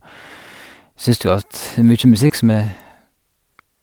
Syns jo at det er mye musikk som er